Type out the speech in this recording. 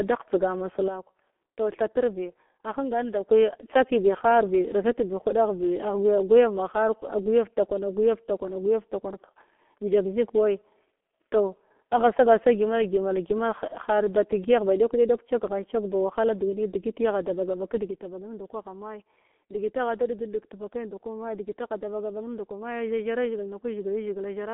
da hetsgan maslakw toh thatr bi a hengan ndakwi tsaki bi harbi reghit ni hudagh bi agh guya gwayav ma har aguyav takwana aguyan takwana aguyav takwan njak njig wa’i toh agha sagal sa gyimal gyimal gyima he har bat gyiyagh ba ɗekw dekw cag ghan cag ba wahala dui degiti agha da ɓagan ndakwan ma’i degit agha da degit deg agha da ɓaga ɓagen ndakwa ma’i aza zhera zhigil ndakwi zhigil zhigil a zhara